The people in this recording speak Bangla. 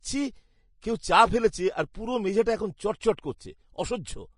ছিঃ! কেউ চা ফেলেছে, আর পুরো মেঝেটা এখন চটচট করছে। অসহ্য!